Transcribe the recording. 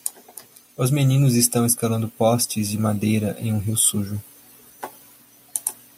Os meninos estão escalando postes de madeira em um rio sujo.